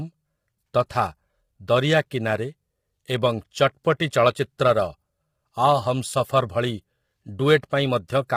ତଥା 'ଦରିଆ କିନାରେ' ଏବଂ 'ଚଟ୍‌ପଟି' ଚଳଚ୍ଚିତ୍ରର 'ଆ ହମ୍‌ସଫର୍' ଭଳି ଡୁଏଟ୍ ପାଇଁ ମଧ୍ୟ